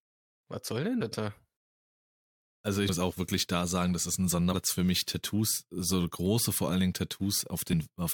Was soll denn das da? Also ich muss auch wirklich da sagen, das ist ein Sonderplatz für mich. Tattoos, so große vor allen Dingen Tattoos auf den, auf